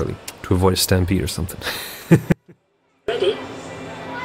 early to avoid a stampede or something. Ready?